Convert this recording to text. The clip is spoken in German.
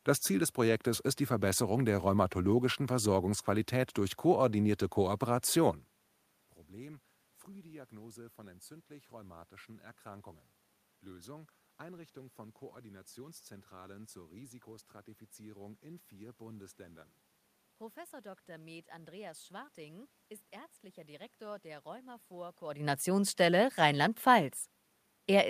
Das Ziel des Projektes ist die Verbesserung der rheumatologischen Versorgungsqualität durch koordinierte Kooperation. Problem: Frühdiagnose von entzündlich-rheumatischen Erkrankungen. Lösung: Einrichtung von Koordinationszentralen zur Risikostratifizierung in vier Bundesländern. Prof. Dr. Med Andreas Schwarting ist ärztlicher Direktor der Rheuma-Vor Koordinationsstelle Rheinland-Pfalz. Er